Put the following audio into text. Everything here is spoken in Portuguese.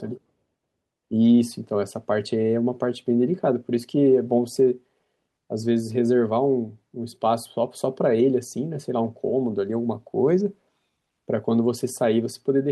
ali. Isso, então essa parte aí é uma parte bem delicada, por isso que é bom você, às vezes, reservar um, um espaço só, só para ele, assim, né, sei lá, um cômodo ali, alguma coisa, para quando você sair, você poder